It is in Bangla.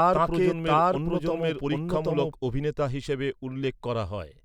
তাঁকে তাঁর প্রজন্মের অন্যতম পরীক্ষামূলক অভিনেতা হিসেবে উল্লেখ করা হয়।